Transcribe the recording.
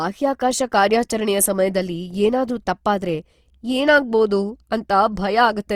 ಬಾಹ್ಯಾಕಾಶ ಕಾರ್ಯಾಚರಣೆಯ ಸಮಯ್ದಲ್ಲಿ ಏನಾದ್ರೂ ತಪ್ಪಾದ್ರೆ ಏನಾಗ್ಬೋದು ಅಂತ ಭಯ ಆಗತ್ತೆ